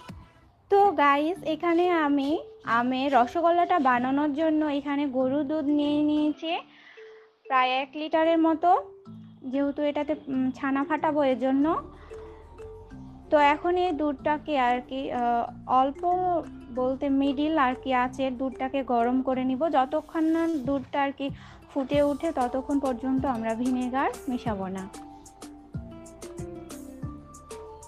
তো গাইস এখানে আমি আমের রসগোল্লাটা বানানোর জন্য এখানে গরু দুধ নিয়ে নিয়েছি প্রায় এক লিটারের মতো যেহেতু এটাতে ছানা ফাটাবো এর জন্য তো এখন এই দুধটাকে আর কি অল্প বলতে মিডিল আর কি আছে দুধটাকে গরম করে নিব যতক্ষণ না দুধটা আর কি ফুটে উঠে ততক্ষণ পর্যন্ত আমরা ভিনেগার মিশাবো না